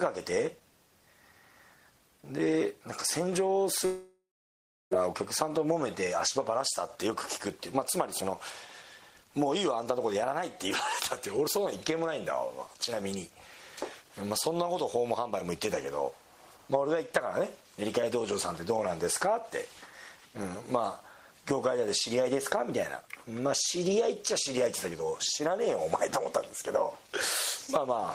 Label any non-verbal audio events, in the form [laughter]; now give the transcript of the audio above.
かけてでなんか洗浄すらお客さんと揉めて足場ばらしたってよく聞くっていう、まあ、つまりそのもういいわあんたのとこでやらないって言われたって俺そんな一件もないんだちなみに、まあ、そんなこと訪問販売も言ってたけど、まあ、俺が言ったからね練り替え道場さんってどうなんですかって、うん、まあ業界で知り合いですかみたいなまあ知り合いっちゃ知り合いって言ったけど知らねえよお前と思ったんですけど [laughs] まあま